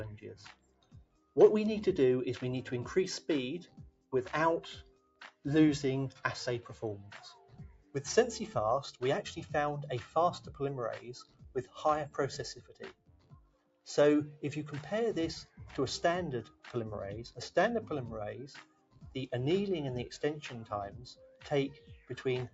challenges. What we need to do is we need to increase speed without losing assay performance. With SensiFAST, we actually found a faster polymerase with higher processivity. So if you compare this to a standard polymerase, a standard polymerase, the annealing and the extension times take between